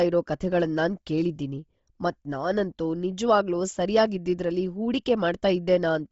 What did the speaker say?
ಇರೋ ಕಥೆಗಳನ್ ನಾನ್ ಕೇಳಿದ್ದೀನಿ, ಮತ್ ನಾನಂತೂ ನಿಜ್ವಾಗ್ಲೂ ಸರ್ಯಾಗ್ ಇದ್ದಿದ್ರಲ್ಲಿ ಹೂಡಿಕೆ ಮಾಡ್ತಾ ಇದ್ದೇನಾ ಅಂತ